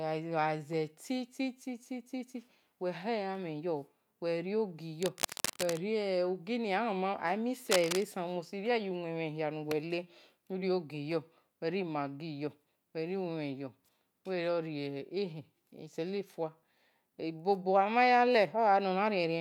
ogha zee ti ti ti uwe he-elamhen-yo uwe-rio-ogiye ogi-ni, ai-miss ele bhe esan uwe musti rie-ele gha owen-mhen nuwe-le uwe-re maggi yo, uwe-re ehen, izelefua ibobo amama ya le no-na-rien-rien